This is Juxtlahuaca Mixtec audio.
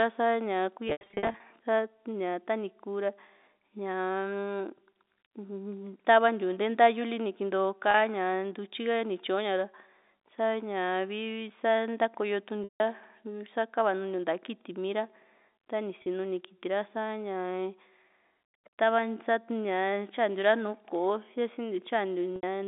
ra sa´ña kuu yasira sa tanu kuu ra ñaa-m ntavantiu nte ntayuli nikonto ka´a ña ntutyika ni tyooña ra sa´ña vii vii sa ntakoyotu ntiura sa kava nuntiu nta kitimi ra tani sinu ni kiti ra sa´ña tava sa tyantiura nùù ko´o sia´si ntiu tyantiu